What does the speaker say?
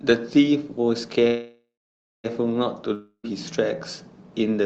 the thief was careful not to his tracks in the